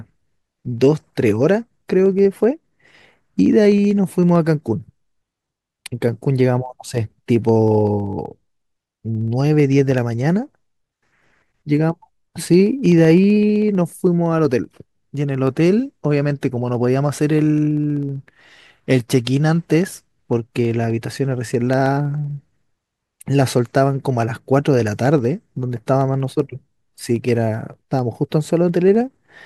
2, 3 horas, creo que fue, y de ahí nos fuimos a Cancún. En Cancún llegamos, no sé, tipo nueve, diez de la mañana Llegamos, sí, y de ahí nos fuimos al hotel. Y en el hotel, obviamente, como no podíamos hacer el, el check-in antes, porque las habitaciones recién la, la soltaban como a las 4 de la tarde, donde estábamos nosotros. Sí, que era, estábamos justo en zona hotelera,